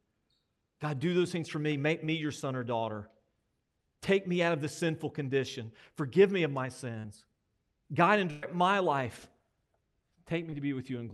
God, do those things for me. Make me your son or daughter. Take me out of this sinful condition. Forgive me of my sins. Guide and direct my life. Take me to be with you in